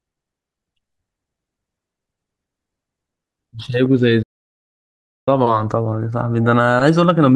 مش هيبقوا زي طبعا طبعا يا صاحبي ده أنا عايز أقول لك أنا